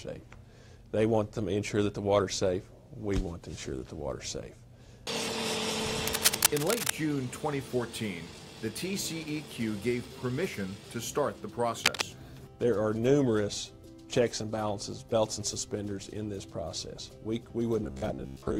safe. They want them to ensure that the water's safe. We want to ensure that the water's safe. In late June 2014, the TCEQ gave permission to start the process. There are numerous checks and balances, belts and suspenders in this process. We, we wouldn't have gotten it approved